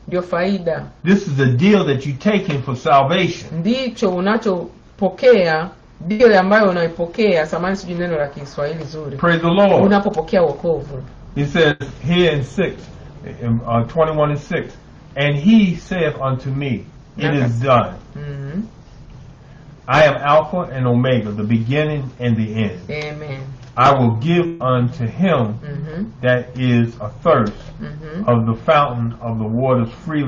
Ndio faida. This is the deal that you taking for salvation. Ndicho unachopokea deal ambayo unaipokea, samahani sijui neno la Kiswahili zuri. Praise the Lord. Unapopokea wokovu. He says here in 6 uh, 21 and 6, and he saith unto me, it is done. Mm -hmm. I am Alpha and Omega, the beginning and the end. Amen. I will give unto him mm-hmm. that is athirst mm-hmm. of the fountain of the waters freely